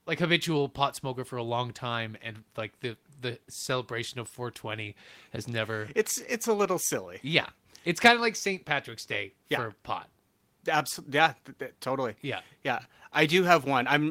like habitual pot smoker for a long time and like the the celebration of 420 has never It's it's a little silly. yeah it's kind of like st patrick's day Yeah. for pot Absolutely. Yeah, th- th- totally. yeah Yeah, I do have one. I'm